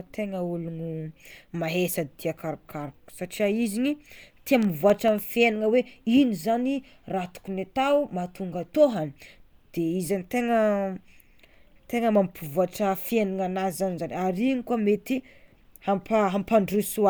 ah tegna ologno mahe sady tia karokaroka satria izy igny tia mivoatra amy fiaingnana hoe ino zany tokony atao mahatonga tô any, izy tegna tegna mampivoatra fiaignanazy zany ary igny koa mety hampa- hampandroso